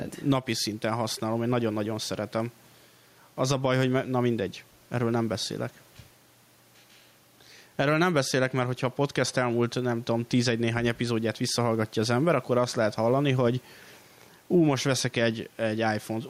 Napi szinten használom, én nagyon-nagyon szeretem. Az a baj, hogy me- na mindegy. Erről nem beszélek. Erről nem beszélek, mert hogyha a podcast elmúlt, nem tudom, tízegy néhány epizódját visszahallgatja az ember, akkor azt lehet hallani, hogy ú, most veszek egy, egy iPhone-t,